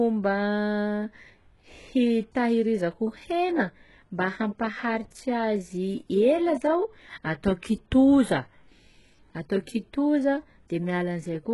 fomba hitahirizako hena mba hampaharitsy azy ela zao: atao kitoza atao kitoza de miala an'izay